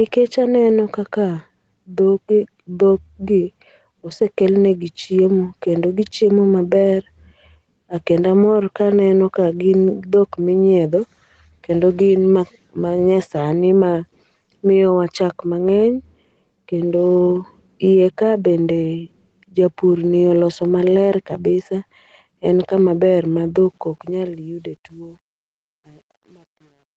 nikech aneno kaka dhoge dhok gi osekelnegi chiemo kendo gichiemo maber. Kendo amor kaneno ka gin dhok minyiedho, kendo gin ma manyasani ma miyowa chak mang'eny. Kendo iye ka bende japur ni oloso maler kabisa. En kama ber ma dhok ok nyal yude tuo a mapiyo.